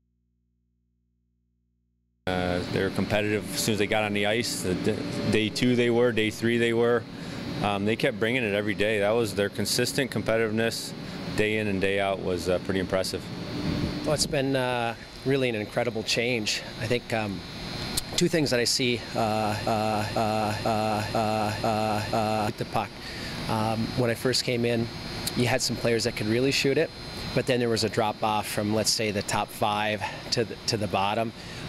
uh, they were competitive as soon as they got on the ice. The day two they were, day three they were. Um, they kept bringing it every day. That was their consistent competitiveness day in and day out was uh, pretty impressive. Well, it's been uh, really an incredible change. I think um, two things that I see uh, shoot the puck. Um, when I first came in, you had some players that could really shoot it, but then there was a drop off from let's say the top five to the, to the bottom,